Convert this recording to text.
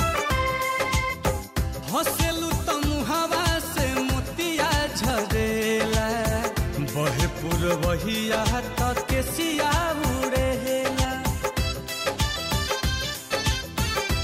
वही तक के सियाऊ रहेला